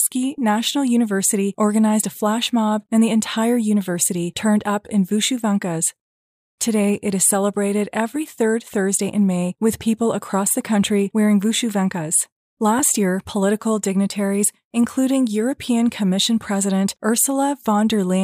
National University organized a flash mob and the entire university turned up in Vyshyvankas Today, it is celebrated every third Thursday in May with people across the country wearing vyshyvankas. Last year, political dignitaries, including European Commission President Ursula von der